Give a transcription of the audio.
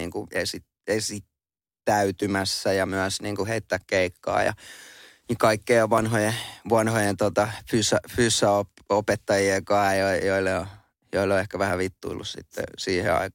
niin kuin esi, esittäytymässä ja myös niin kuin heittää keikkaa ja niin kaikkea vanhojen, vanhojen tota, fyssä, fyssäopettajien kanssa, jo, joille, on, joille on ehkä vähän vittuillut sitten siihen